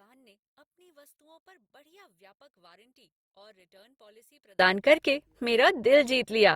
ने अपनी वस्तुओं पर बढ़िया व्यापक वारंटी और रिटर्न पॉलिसी प्रदान कर के मेरा दिल जीत लिया।